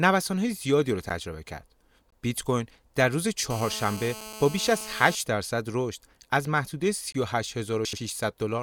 نوسانهای زیادی رو تجربه کرد بیت کوین در روز چهارشنبه با بیش از 8 درصد رشد از محدوده 38600 دلار